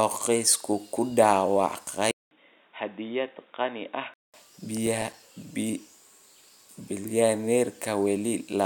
oo qoysku ku dhawaaqay hadiyad qani ah, bilyaneerka weli